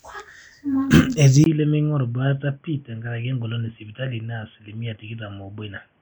etii ilemeing'oru baata pii tenkaraki engolon esipitali naa asilimia tikitam oobo ina